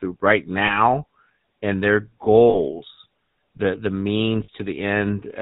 through right now, and their goals, the the means to the end